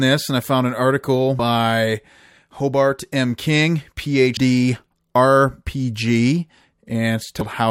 this and I found an article by Hobart M. King, PhD, RPG, and it's titled How